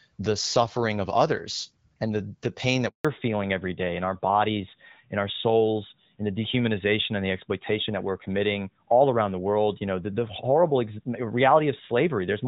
the suffering of others and the, the pain that we're feeling every day in our bodies, in our souls, in the dehumanization and the exploitation that we're committing all around the world. You know, the, the horrible ex- reality of slavery. There's